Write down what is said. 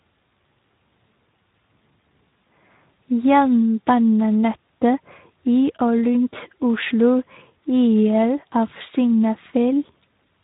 Jernbanenettet i og rundt Oslo yrer av signalfeil.